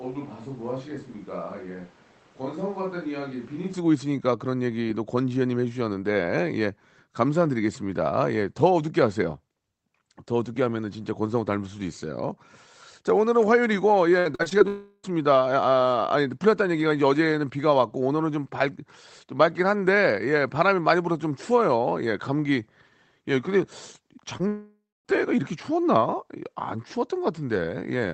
얼굴 봐서 뭐 하시겠습니까? 예. 권상우 같은 이야기, 비니 쓰고 있으니까 그런 얘기도 권지연님 해주셨는데, 예. 감사드리겠습니다. 예, 더 어둡게 하세요. 더 어둡게 하면은 진짜 권성우 닮을 수도 있어요. 자, 오늘은 화요일이고, 예, 날씨가 좀 풀렸습니다. 아, 아, 아니, 풀렸다는 얘기가 이제 어제는 비가 왔고, 오늘은 좀 밝, 좀 맑긴 한데, 예, 바람이 많이 불어서 좀 추워요. 예, 감기. 예, 근데 작년 이맘때가 이렇게 추웠나? 안 추웠던 것 같은데. 예,